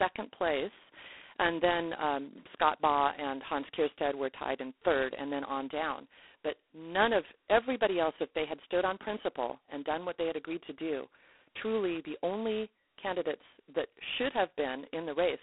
second place, and then um, Scott Baugh and Hans Keirstead were tied in third, and then on down. But none of everybody else, if they had stood on principle and done what they had agreed to do, truly the only candidates that should have been in the race